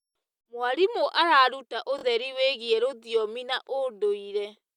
Mwarimũ araruta ũtheri wĩgiĩ rũthiomi na ũndũire.